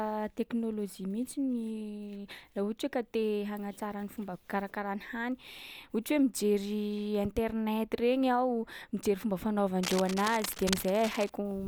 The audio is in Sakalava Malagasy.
teknôlôzia mihitsiny laha ohatra ka te hanatsara ny fomba fikarakarany hany. Ohatra hoe mijery internet reny aho, mijery fomba fanaovandreo anazy de am’zay haiko